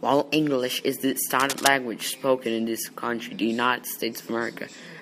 While English is the standard language spoken in his country, the United States of America